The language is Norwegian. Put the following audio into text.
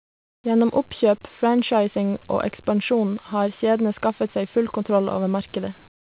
Gjennom oppkjøp, franchising og ekspansjon har kjedene skaffet seg full kontroll over markedet.